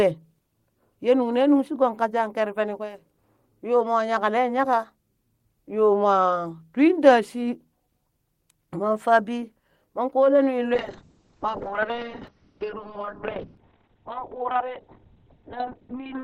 ye nung ne nung shi gong ka jaaŋ kere veni kwe, yo mwa nyakaleŋ nyaka yo mwa twiin da shii, mwan fa bi mon kole nwi lue mwa ɓurare erum mon lue mon ɓurare nan ɗwi nu